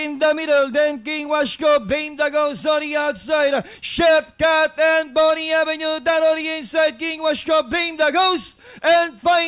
in the middle. Then King Washko, Blame the Ghost on the outside. Chef Cat and Bonnie Avenue down on the inside. King Washko, Blame the Ghost. And